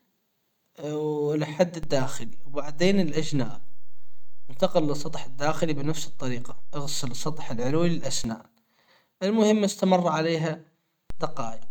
و لحد الداخلي بعدين الأجناب انتقل للسطح الداخلي بنفس الطريقة اغسل السطح العلوي للأسنان المهم استمر عليها دقائق.